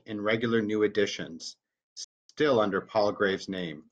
in regular new editions; still under Palgrave's name.